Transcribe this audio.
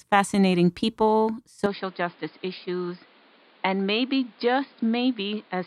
fascinating people, social justice issues, and maybe, just maybe, a